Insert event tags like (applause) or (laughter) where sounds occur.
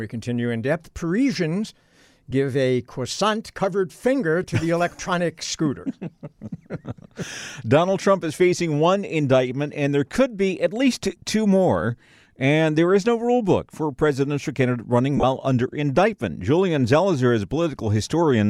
we continue in depth, Parisians give a croissant covered finger to the electronic (laughs) scooter. (laughs) Donald Trump is facing one indictment, and there could be at least two more. And there is no rule book for a presidential candidate running while under indictment. Julian Zelizer is a political historian